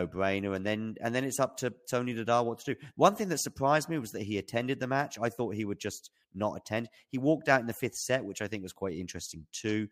no-brainer, and then and then it's up to Tony Nadal what to do. One thing that surprised me was that he attended the match. I thought he would just not attend. He walked out in the fifth set, which I think was quite interesting too.